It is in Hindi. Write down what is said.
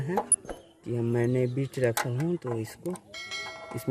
है कि हम मैंने बीच रखा हूँ तो इसको इसमें